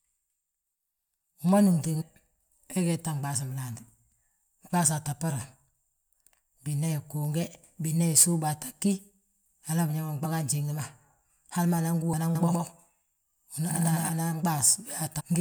Wima númtin we gí hanta ɓaasin bilaante, ɓaasaa tta bà raa, binyaa guunge, binyaa suubaa tta gí, hala ma biñaŋ ma ma ga a njiŋni ma. Hal ma nan gúwe anan ɓoo, anan ɓaas ngi